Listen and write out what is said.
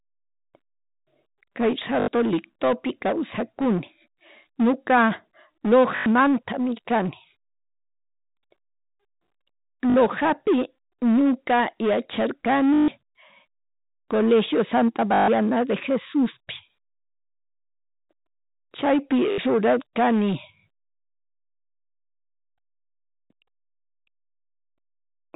kay rato Lictopi kawsakuni. Ñuka Lojamanta mi kani, Lojapi nuka yacharkani colegio Santa Mariana de Jesushpi chaypi rurakani